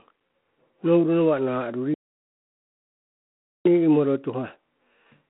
nouru nawa'a na'aru ni imoro tuhah,